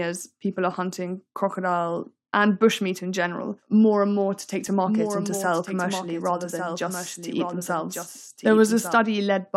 years, people are hunting crocodile and bushmeat in general more and more to take to market and to sell commercially rather than just to eat themselves. There was a study led